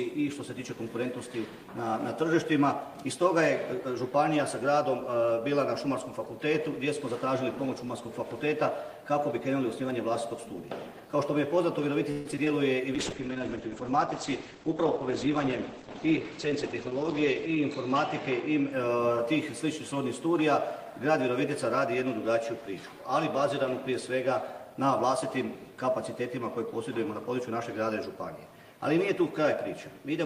i što se tiče konkurentnosti na, na tržištima. I stoga je e, županija sa gradom bila na šumarskom fakultetu gdje smo zatražili pomoć šumarskog fakulteta kako bi krenuli osnivanje vlastitog studija. Kao što mi je poznato, u Virovitici djeluje i visoki menadžment u informatici, upravo povezivanjem i cence tehnologije i informatike i e, tih sličnih srodnih studija, grad Virovitica radi jednu drugačiju priču, ali baziranu prije svega na vlastitim kapacitetima koje posjedujemo na području našeg grada i županije. Ali nije tu kraj priče. Mi idemo